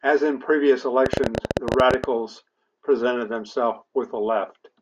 As in previous elections, the radicals presented themselves with the left.